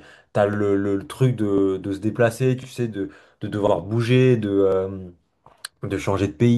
t'as le, le, le truc de, de se déplacer, tu sais, de, de devoir bouger, de, euh, de changer de